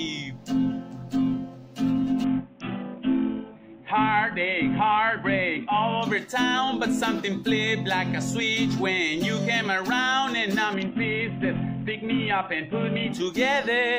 Heartache, heartbreak, all over town, but something flipped like a switch when you came around and I'm in pieces. Pick me up and put me